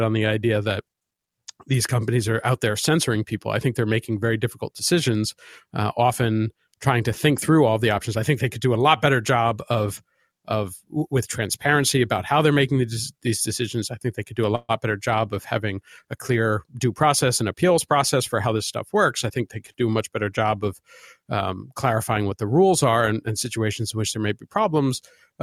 on the idea that these companies are out there censoring people i think they're making very difficult decisions uh, often trying to think through all the options i think they could do a lot better job of of with transparency about how they're making these, these decisions. I think they could do a lot better job of having a clear due process and appeals process for how this stuff works. I think they could do a much better job of um, clarifying what the rules are and, and, situations in which there may be problems.